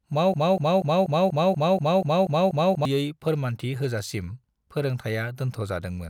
गैयै फोरमान्थि होजासिम फोरोंथाया दोन्थ' जादोंमोन।